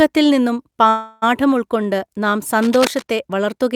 ദുഃഖത്തിൽ നിന്നും പാഠം ഉൾക്കൊണ്ട് നാം സന്തോഷത്തെ വളര്‍ത്തുകയാണ്